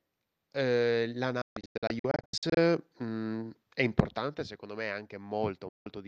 eh, l'analisi della UX mh, mhmm, è importante, secondo me è anche molto molto